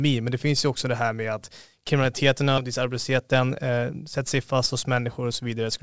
men det finns ju också det här med att kriminaliteten långtidsarbetslösheten eh, sätter sig fast hos människor och så vidare. Skulle